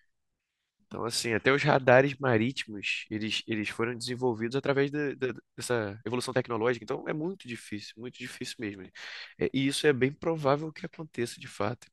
Então, assim, até os radares marítimos, eles, eles foram desenvolvidos através de- de- dessa evolução tecnológica. Então, é muito difícil, muito difícil mesmo. né? É, e isso é bem provável que aconteça de fato.